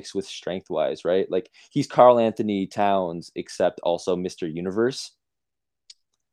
mixed with strength wise, right? Like he's Karl-Anthony Towns, except also Mr. Universe.